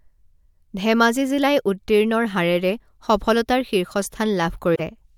ধেমাজি জিলাই উত্তীৰ্ণৰ হাৰেৰে সফলতাৰ শীৰ্ষস্থান লাভ কৰিছে